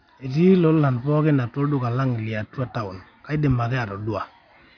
etii lolan pooki atua olduka lang li atua taon, kaidim ake aitodua